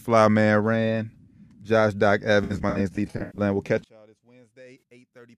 Flyman Rand, Josh Doc Evans. My name is D. Terran Bland. We'll catch y'all this Wednesday, 8:30